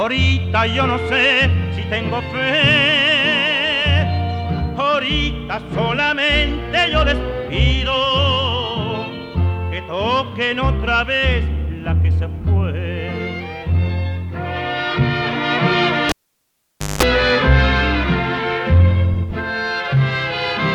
Ahorita yo no sé si tengo fe ahorita solamente yo les pido que toquen otra vez la que se fue.